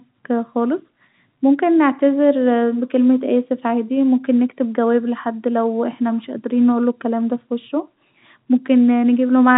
خالص ممكن نعتذر بكلمه اسف عادي ممكن نكتب جواب لحد لو احنا مش قادرين نقوله الكلام ده في وشه ممكن نجبله معاه